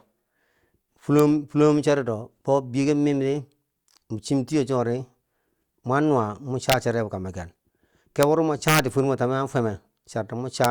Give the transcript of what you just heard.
fulunghum fulunghum charito kwau biyeken mimdi chim tiyo chiko di mwan nuwa mon cha chari wi kamboken, kebo wuro mo chati tamwi fermwero an fwemme, no mo